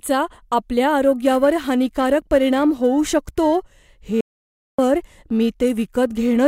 आपल्या आरोग्यावर हानिकारक परिणाम होऊ शकतो हे ऐकल्यावर मी ते विकत घेणंच